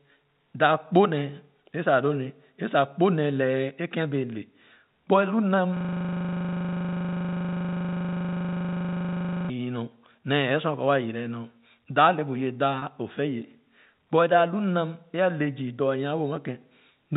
da kponee é sa doo nino é sa a kponee see keh a bee le kpuɛ lu nam nyorndɔ nee ɛɛ sua kɔ waa yɛrɛ yɛ nɔn daa le buyɛ daa o fɛ yɛ kpuɛ daa lo nam é ale zii otɔ a nwa-wo ama kén